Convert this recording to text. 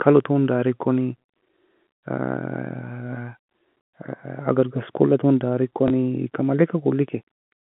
kalu toni dar kon ageri gaskola tone dar koni, eka maleka kulekae.